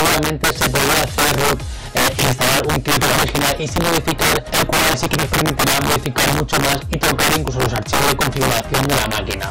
obviamente se puede hacer root, eh, instalar un Clipper original y sin modificar, el cual sí que nos permitirá modificar mucho más y tocar incluso los archivos de configuración de la máquina.